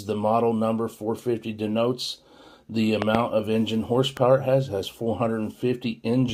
the model number 450 denotes, the amount of engine horsepower it has has 450 engine